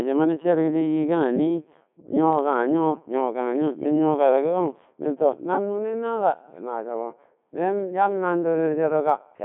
che mani chiyer ki chi yi kage yii, yo kage yo yo kage yo, min yo ka, rigi og, nam nuneh naka ki nashobo, biyam nandorer cheroka